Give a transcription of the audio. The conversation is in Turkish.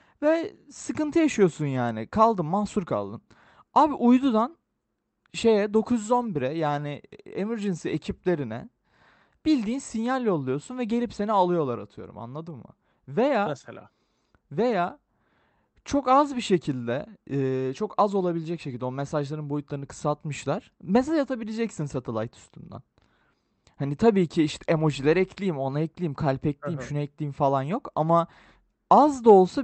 Ve sıkıntı yaşıyorsun yani. Kaldın mahsur kaldın. Abi uydudan şeye 911'e yani emergency ekiplerine bildiğin sinyal yolluyorsun ve gelip seni alıyorlar atıyorum anladın mı? Veya Mesela. veya çok az bir şekilde e, çok az olabilecek şekilde o mesajların boyutlarını kısaltmışlar. Mesaj atabileceksin satellite üstünden. Hani tabii ki işte emojiler ekleyeyim, ona ekleyeyim, kalp ekleyeyim, şunu ekleyeyim falan yok ama az da olsa